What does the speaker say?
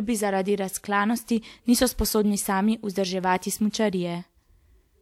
klubi zaradi razklanosti niso sposobni sami vzdrževati smučarije.